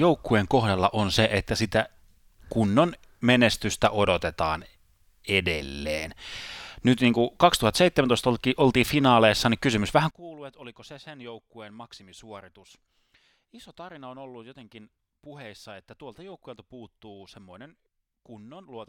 joukkueen kohdalla on se, että sitä kunnon menestystä odotetaan edelleen. Nyt niin kuin 2017 oltiin finaaleissa, niin kysymys vähän kuuluu, että oliko se sen joukkueen maksimisuoritus. Iso tarina on ollut jotenkin puheissa, että tuolta joukkueelta puuttuu semmoinen kunnon